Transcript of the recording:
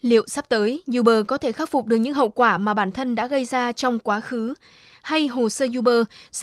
Liệu sắp tới, Uber có thể khắc phục được những hậu quả mà bản thân đã gây ra trong quá khứ? Hay hồ sơ Uber sẽ